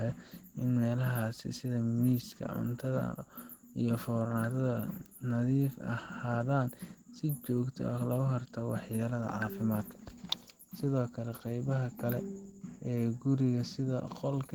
in meelaha sida miiska cuntada iyo foornada ay nadiif ahaadaan si looga hortago waxyeelada caafimaadka. Sidoo kale, qeybaha kale ee guriga sida